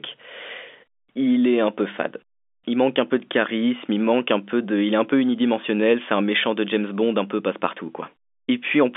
il est un peu fade. Il manque un peu de charisme, il manque un peu de. Il est un peu unidimensionnel, c'est un méchant de James Bond un peu passe-partout, quoi. Et puis en